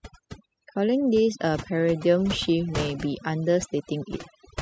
calling this a paradigm shift may be understating it